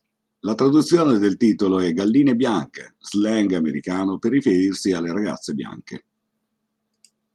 La traduzione del titolo è "galline bianche", "slang" americano per riferirsi alle ragazze bianche.